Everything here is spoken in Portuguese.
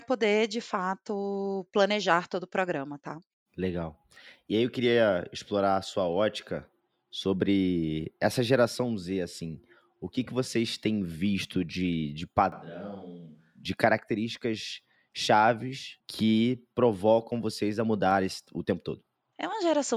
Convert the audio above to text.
poder, de fato, planejar todo o programa, tá? Legal. E aí eu queria explorar a sua ótica sobre essa geração Z, assim. O que, que vocês têm visto de, de padrão, de características chaves que provocam vocês a mudarem o tempo todo? É uma geração